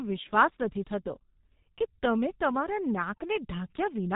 વિશ્વાસ નથી થતો કે તમે તમારા નાકને ઢાંક્યા વિના